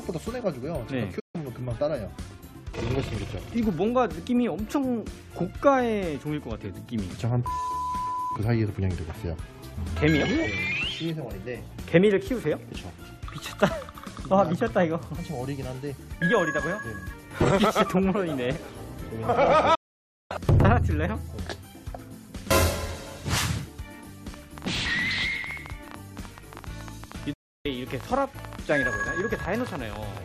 생각보다 순해가지고요. 제가 네. 키우다 보면 금방 따라요. 이런 거 생겼죠? 이거 뭔가 느낌이 엄청 고가의 종일 것 같아요, 느낌이. 저한그 사이에서 분양이 되고 있어요. 개미요? 네, 취미생활인데, 개미를 키우세요? 그렇죠. 미쳤다. 와 아, 아, 미쳤다 이거 한참 어리긴 한데 이게 어리다고요? 네. 이게 동물원이네 네. 하나 줄래요? 이렇게 서랍장이라고 해야 되나? 이렇게 다 해놓잖아요